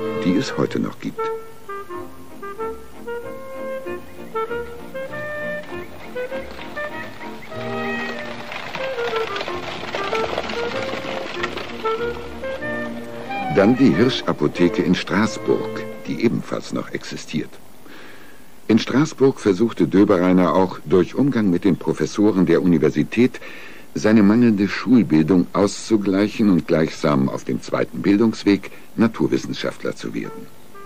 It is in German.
die es heute noch gibt. Dann die Hirschapotheke in Straßburg, die ebenfalls noch existiert. In Straßburg versuchte Döbereiner auch durch Umgang mit den Professoren der Universität seine mangelnde Schulbildung auszugleichen und gleichsam auf dem zweiten Bildungsweg Naturwissenschaftler zu werden.